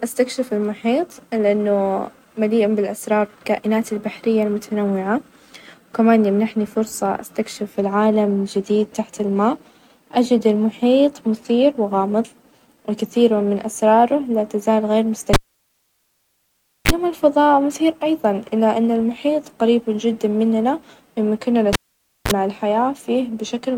أقظي حياتي كلها كشاب بالغ؛ لإن مرحلة الهدوء ،وتمنحني الفرصة لتحمل المسؤوليات ، وتحقيق الأهداف، وتطوير نفسي، كطفل يمكن أن تكون الحياة ممتعة لكن كإنسان بالغ أقدر أجرب الحياة بعمق أكبر، ،وبناء علاقات قوية ،وتحقيق